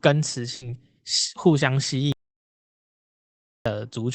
跟雌性互相吸的族